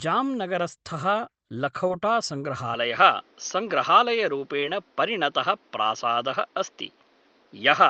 जाम्नगरस्थः लखौटासंग्रहालयः संग्रहालयरूपेण परिणतः प्रासादः अस्ति, यः